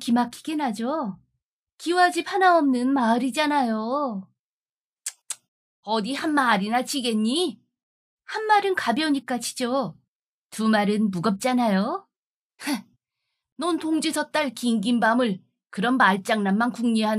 기막히긴 하죠. 기와집 하나 없는 마을이잖아요. 어디 한 마리나 치겠니한 말은 가벼우니까 치죠두 말은 무겁잖아요. 넌 동지서 딸 긴긴 밤을 그런 말장난만 궁리하느라